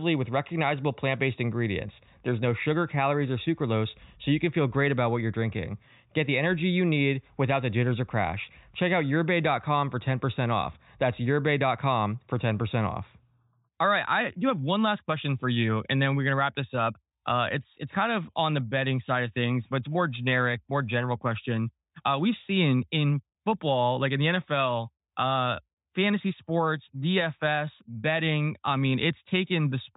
with recognizable plant based ingredients. There's no sugar, calories, or sucralose, so you can feel great about what you're drinking. Get the energy you need without the jitters or crash. Check out yerbae.com for 10% off. That's yerbae.com for 10% off. All right, I do have one last question for you, and then we're going to wrap this up. Uh, it's it's kind of on the betting side of things, but it's more generic, more general question. Uh, we've seen in football, like in the NFL, uh, fantasy sports, DFS, betting. I mean, it's taken the